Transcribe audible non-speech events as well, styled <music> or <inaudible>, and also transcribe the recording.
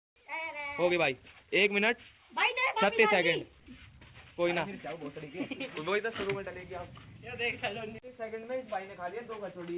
हो गई भाई एक मिनट छत्तीस सेकंड कोई ना <laughs> वही तो शुरू में डलेगी आप सेकंड में इस भाई ने खा लिया दो कचौड़ी